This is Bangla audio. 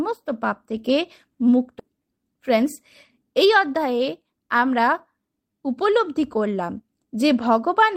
সমস্ত পাপ থেকে মুক্ত ফ্রেন্ডস এই অধ্যায়ে আমরা উপলব্ধি করলাম যে ভগবান